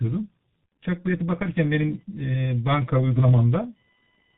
bakıyordum. Uçak bileti bakarken benim e, banka uygulamamdan